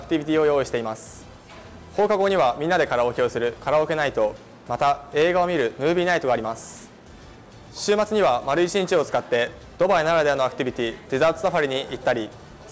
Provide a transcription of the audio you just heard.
クティビティを用意しています放課後にはみんなでカラオケをするカラオケナイトまた映画を見るムービーナイトがあります週末には丸一日を使ってドバイならではのアクティビティデザートサファリに行ったり